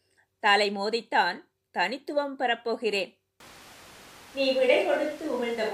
தலை மோதித்தான் தனித்துவம் பெறப்போகிறேன் நீ விடை கொடுத்து உமிழ்ந்த